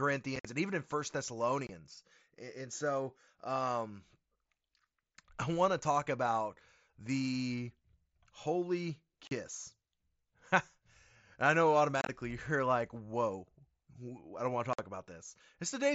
Corinthians, and even in First Thessalonians. And so um, I want to talk about the holy kiss. I know automatically you're like, whoa, I don't want to talk about this. This today's